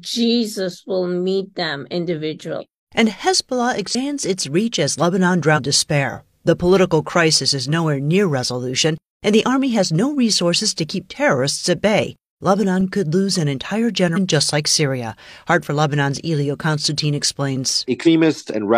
Jesus will meet them individually and Hezbollah expands its reach as Lebanon drowns despair. The political crisis is nowhere near resolution, and the army has no resources to keep terrorists at bay. Lebanon could lose an entire generation just like Syria. Heart for Lebanon's Elio Constantine explains. Extremist and